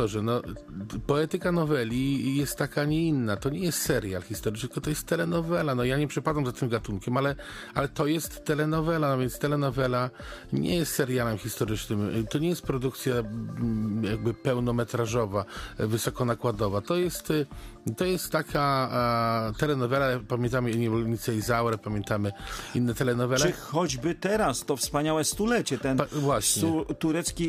no, poetyka noweli jest taka, nie inna. To nie jest serial historyczny, tylko to jest telenowela. No, ja nie przepadam za tym gatunkiem, ale, ale to jest telenowela, no więc telenowela nie jest serialem historycznym. To nie jest produkcja mm, jakby pełnometrażowa, wysokonakładowa. To jest, y, to jest taka a, telenowela, pamiętamy Niewolnicę Izaurę, pamiętamy inne telenowele. Czy choćby teraz, to wspaniałe stulecie, ten pa, właśnie. Su- turecki